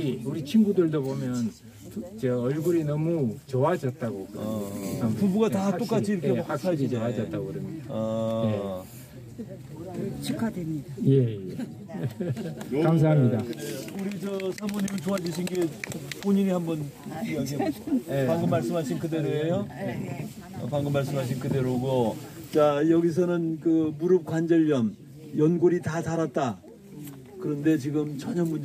우리 친구들도 보면 제 얼굴이 너무 좋아졌다고. 어, 어. 부부가 네, 다 확실히, 똑같이 이렇게 예, 확실히 좋아졌다고 그럽니다. 어. 예. 축하드립니다. 예, 예. 네. 감사합니다. 네. 우리 저 사모님은 좋아지신 게 본인이 한번 방금 말씀하신 그대로예요? 어, 방금 말씀하신 그대로고 자 여기서는 그 무릎 관절염 연골이 다 닳았다 그런데 지금 전혀 문제가